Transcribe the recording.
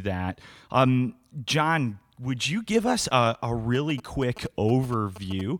that. Um, John, would you give us a, a really quick overview